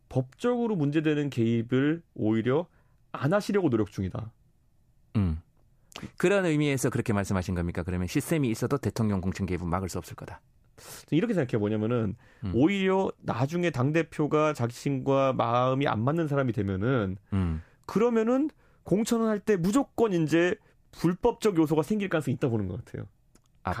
법적으로 문제되는 개입을 오히려 안 하시려고 노력 중이다. 음. 그런 의미에서 그렇게 말씀하신 겁니까? 그러면 시스템이 있어도 대통령 공천 개입은 막을 수 없을 거다. 이렇게 생각해 보냐면은 음. 오히려 나중에 당 대표가 자신과 마음이 안 맞는 사람이 되면은 음. 그러면은 공천을 할 때 무조건 이제 불법적 요소가 생길 가능성이 있다 보는 것 같아요. 아,